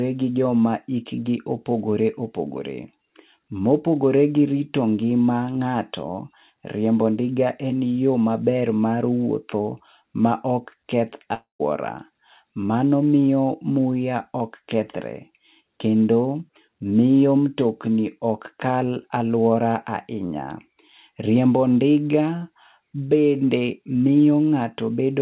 gi joma hikgi opogore opogore. Mopogore gi rito ngima ng'ato, riembo ndiga en yo maber mar wuotho ma ok keth aluora. Mano miyo muya ok kethre, kendo miyo mutokni ok kal aluora ahinya. Riembo ndiga bende miyo ng'ato bedo